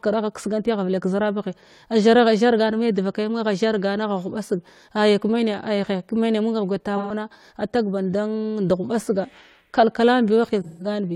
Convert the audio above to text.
hekith agha keskabaghi a zhara agha zhargan mai devakai amung agha zhargan agha ghubasg aya ke mena aya he kemena mung agha guya ta kwana a tag bandon ndighuɓasga kalkaln wahi tagan bi